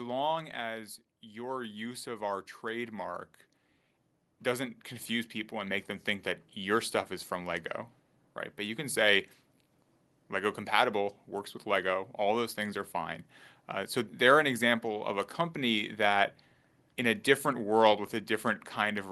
long as your use of our trademark doesn't confuse people and make them think that your stuff is from Lego, right? But you can say Lego compatible, works with Lego, all those things are fine. Uh, so they're an example of a company that in a different world with a different kind of